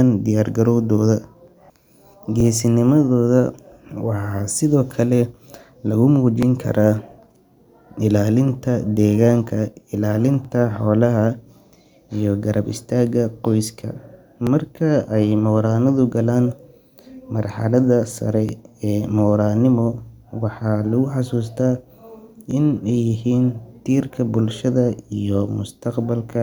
diyaar garowgooda. Geesinimadooda waxaa sidoo kale lagu muujin karaa ilaalinta deegaanka, ilaalinta xoolaha iyo garab istaagga qoyska. Marka ay moranadu galaan marxladda sare ee moranimo, waxaa lagu xusuustaa in ay yihiin tiirka bulshada iyo mustaqbalka